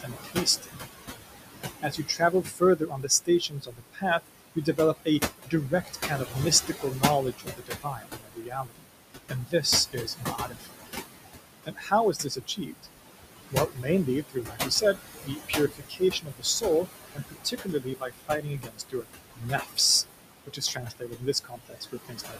and tasting. As you travel further on the stations of the path, you develop a direct kind of mystical knowledge of the divine and of reality, and this is ma'arifa. And how is this achieved? Well, mainly through, like we said, the purification of the soul, and particularly by fighting against your nafs, which is translated in this context with things like